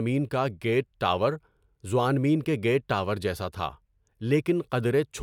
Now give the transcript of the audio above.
کا gate tower زؤآنمین کے گیٹ ٹاور جیسا تھا، لیکن قدرے